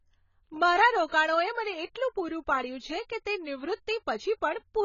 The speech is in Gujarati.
મારા રોકાણોએ મને એટલું પૂરું પાડ્યું છે કે તે નિવૃત્તિ પછી પણ